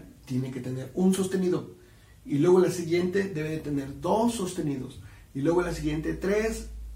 tiene que tener un sostenido. Y luego la siguiente debe tener dos sostenidos. Y luego la siguiente tres,